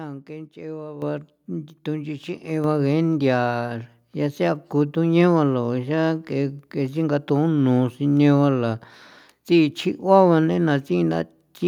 ng'ee nch'ee baba nditon nchixiin ba geenthia ya sea kon tuñaba lo ya se ng'e ke si thingatoon nu sine bala tsichi'ua ba nei na tsiina thi